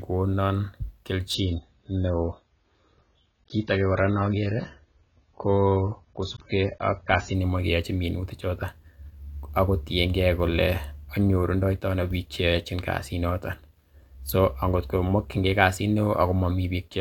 konon kelchin neo. Kit age kora ne ogere ko kosubge ak kasit nemoe keyochi minutichuto ak kotienge kole anyorundoitoi ano biik che yochin kasinoto so angot ko mokinge kasit neo ago moni biik che